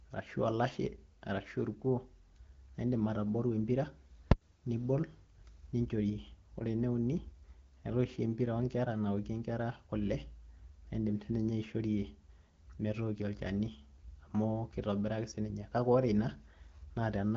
arashu olashe arashu olkuo naa indim atoboru empira nibol ninchorie. Ore eneuni eetai oshi empira oonkera nawokie nkera kule naa indim sii ninye aishorie metookie olchani amu keitobiraki sii ninye, kake ore ina naa tenaa